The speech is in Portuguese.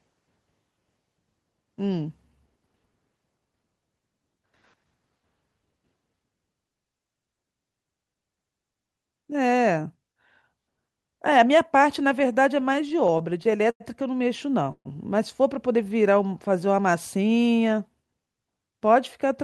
Hum. É. É, a minha parte, na verdade, é mais de obra. De elétrica eu não mexo, não. Mas se for para poder virar, um- fazer uma massinha, pode ficar